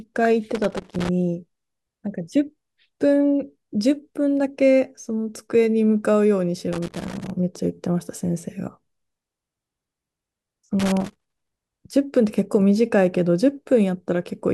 回行ってた時に、なんか10分、10分だけその机に向かうようにしろみたいなのをめっちゃ言ってました、先生が。その10分っぷんって結構短いけど、10分やったら結構